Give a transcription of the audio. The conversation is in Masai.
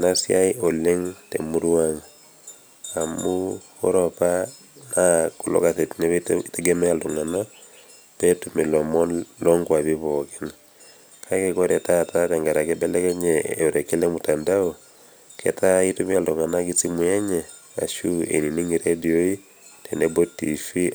ena siai oleng' te mrua aang' amu ore apa naa kulo kasetini apa itegemea iltung'anak pee etum ilom loonkuapi pookin kake ore taata tenkaraki ibelekenye orrekie le mtandao ketaa keeta iltung'anak esimui enye ashu inining iredioi tenebo television